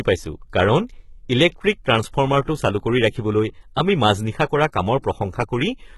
পাইছো কাৰণ ইলেক্ট্ৰিক ট্ৰান্সফৰ্মাৰটো চালু কৰি ৰাখিবলৈ আমি মাজনিশা কৰা কামৰ প্ৰশংসা কৰি